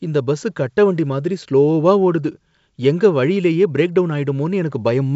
இந்த பஸ் கட்ட வண்டி மாதிரி ஸ்லோவா ஓடுது, எங்க வழியிலயே பிரேக்டவுன் ஆயிடுமோன்னு எனக்கு பயமா